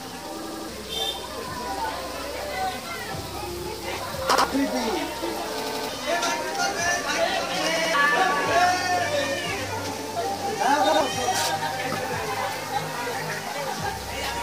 Please.